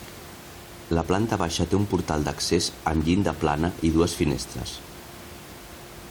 La planta baixa té un portal d'accés amb llinda plana i dues finestres.